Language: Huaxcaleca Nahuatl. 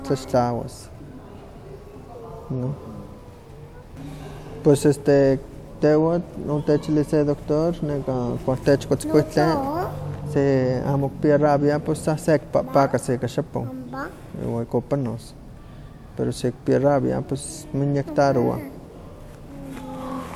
ttlaxtlawas, pues este tehwan otechili se doctor ihkuak techkua se itzkui si amo kipia rabia sa sekipahpakas ika xapoh, iwa ihkon panos, pero si kipia rabia pues moinyectarowah.